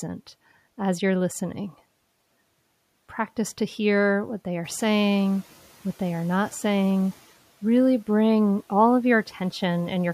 as you're listening. Practice to hear what they are saying, what they are not saying. Really bring all of your attention and your